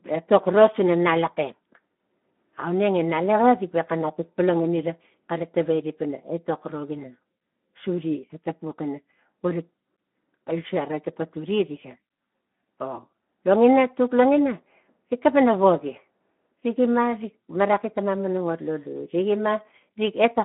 etok ro suna ngalaxex auneng e ngalaxex rik vexanap polongani ra xara tavairi pana etok ro ginang suri atapux ina vorik aius aroi ta paturi riga ong longina tuk longina rik xapana rik maraxi ta mamana ngot lo lui rigima rik etok